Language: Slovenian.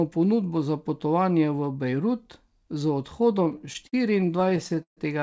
ponudbo za potovanje v Bejrut, z odhodom štiriindvajsetega